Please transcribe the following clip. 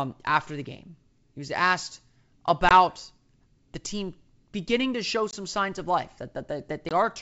um, after the game. He was asked about the team beginning to show some signs of life, that, that, that, that they are